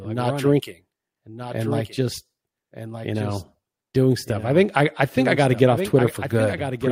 like running and not drinking and like just you know doing stuff i think i, I think i got to get